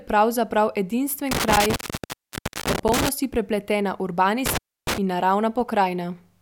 pravzaprav edinstven popolnosti prepletena urbani in naravna pokrajina.